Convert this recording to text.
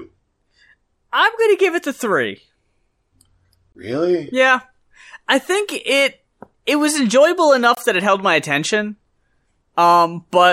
I'm gonna give it the three. Really? Yeah. I think it it was enjoyable enough that it held my attention. Um, but